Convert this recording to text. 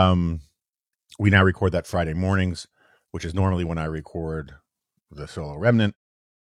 um, we now record that Friday mornings, which is normally when I record the solo remnant.